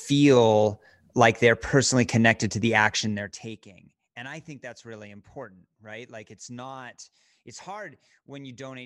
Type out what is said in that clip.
feel like they're personally connected to the action they're taking. And I think that's really important, right? Like it's not, it's hard when you donate